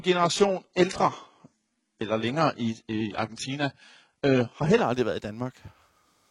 generation ældre, eller længere i, i Argentina, øh, har heller aldrig været i Danmark.